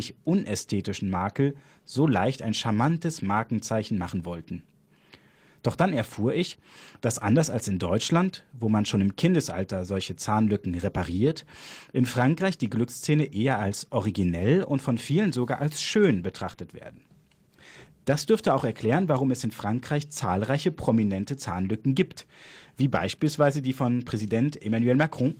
unästhetischen Makel so leicht ein charmantes Markenzeichen machen wollten. Doch dann erfuhr ich, dass anders als in Deutschland, wo man schon im Kindesalter solche Zahnlücken repariert, in Frankreich die Glücksszene eher als originell und von vielen sogar als schön betrachtet werden. Das dürfte auch erklären, warum es in Frankreich zahlreiche prominente Zahnlücken gibt, wie beispielsweise die von Präsident Emmanuel Macron